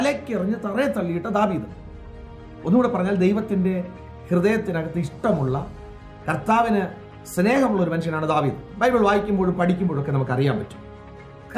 തലയ്ക്കെറിഞ്ഞ് തറയെ തള്ളിയിട്ട ദാവീദ് ഒന്നുകൂടെ പറഞ്ഞാൽ ദൈവത്തിൻ്റെ ഹൃദയത്തിനകത്ത് ഇഷ്ടമുള്ള കർത്താവിന് സ്നേഹമുള്ള ഒരു മനുഷ്യനാണ് ദാവീദ് ബൈബിൾ വായിക്കുമ്പോഴും പഠിക്കുമ്പോഴൊക്കെ നമുക്കറിയാൻ പറ്റും